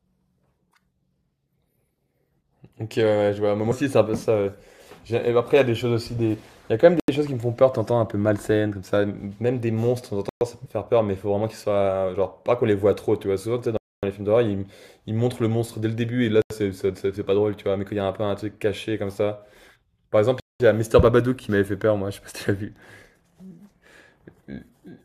Ok, ouais, ouais, je vois. Mais Moi aussi, c'est un peu ça. ouais. J'ai- et Après, il y a des choses aussi, des... il y a quand même des choses qui me font peur, t'entends, un peu malsaines, comme ça. Même des monstres, t'entends, ça peut faire peur, mais il faut vraiment qu'ils soient. Genre, pas qu'on les voit trop, tu vois. Souvent, tu sais, dans les films d'horreur, ils... ils montrent le monstre dès le début, et là, c'est c'est- c'est- c'est pas drôle, tu vois. Mais quand il y a un peu un truc caché, comme ça. Par exemple, il y a Mister Babadook qui m'avait fait peur, moi, je sais pas si tu l'as vu.